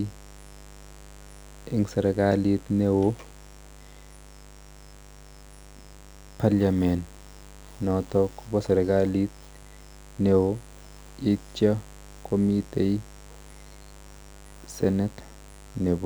eng serekalit neoo parliament nitok kompa serikalit neoo notok miteii seneet nepo